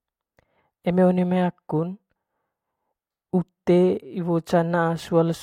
Eme one mai akun ute te naa sua